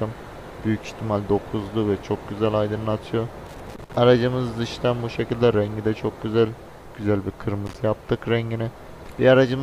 Büyük ihtimal 9'lu ve çok güzel aydınlatıyor. Aracımız dıştan bu şekilde rengi de çok güzel. Güzel bir kırmızı yaptık rengini. Bir aracımızı